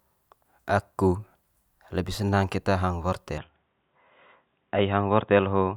aku lebi senang keta hang wortel ai hang wortel ho